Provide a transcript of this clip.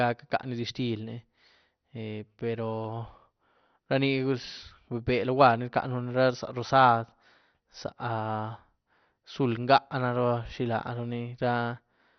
rcá ni dizhtilly ni, eh pero ra nidiz be be luguary ni rcáën lan, za rosad, za àh zul n'gá na, zoóh xilaruní ra